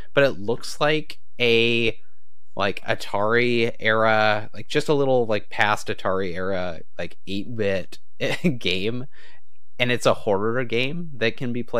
but it looks like a like Atari era, like just a little like past Atari era, like 8 bit game and it's a horror game that can be played